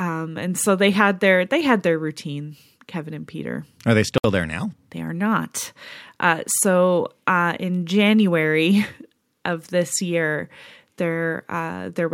Um, and so they had their they had their routine. Kevin and Peter. Are they still there now? They are not. Uh, so uh, in January of this year, there uh, there